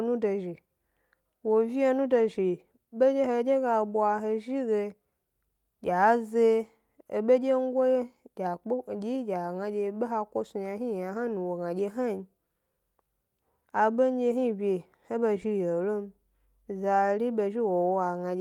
vi enu dozhi, be dye hedye ga bwa he zhi ge dye a ze ebe dye bedyegoyi dye a kpe dyi dye a ze bedyego dye ha ko snu yna hni yna hna n wo ga, wo gna dye hna n, a bendye ehni bye e be zhi wo yio lo m zari be zhi wo wo a gna